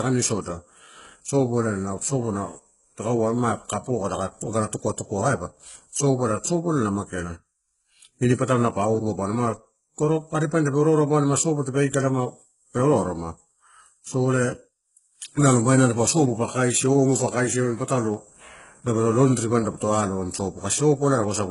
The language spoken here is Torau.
kaini isoda. Sopo ela na, sopo na takaua aiba. Sopolala na mageala ini patalomapa auru abana tape aikala pe oraorama, so ela babaina nalo dapaua sopo pa kaisi omopakaisi wain patalo, laundry dapato alo kasi sosopala wasagu